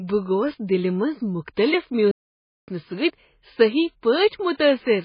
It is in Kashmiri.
بہٕ گوس دلہ منز مختلف میوزیم آسنہٕ سٕتۍ سہی پٲٹھۍ متاثر۔